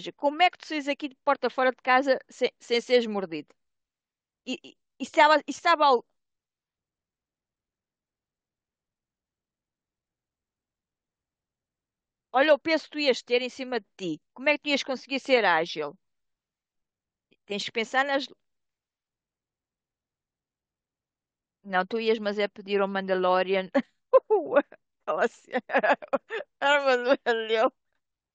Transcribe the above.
como é que tu saís aqui de porta fora de casa sem, sem seres mordido? E, e, e sabe, e sabe ao- olha o peso que tu ias ter em cima de ti, como é que tu ias conseguir ser ágil? Tens que pensar nas Não, tu ias-mas é pedir ao Mandalorian aquela cena, a armadura dele.